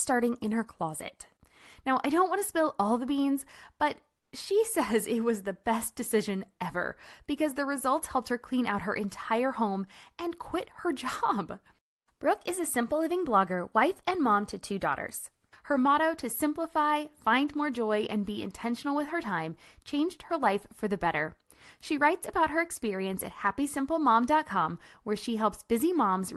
starting in her closet. Now, I don't want to spill all the beans, but she says it was the best decision ever because the results helped her clean out her entire home and quit her job. Brooke is a simple living blogger, wife, and mom to two daughters. Her motto to simplify, find more joy, and be intentional with her time changed her life for the better. She writes about her experience at happysimplemom.com, where she helps busy moms